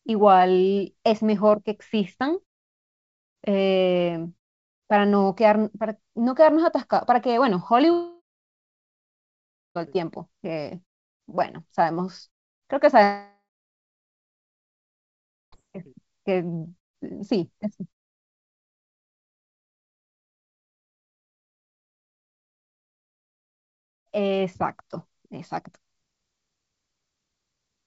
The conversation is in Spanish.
Igual es mejor que existan. eh, para no quedar, para no quedarnos atascados, para que, bueno, Hollywood el tiempo, que, bueno, sabemos, creo que sabemos que, que- mm, sí, es- exacto, exacto.